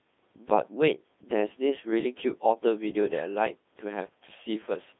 but wait there's this really cute otter video that like to have to see first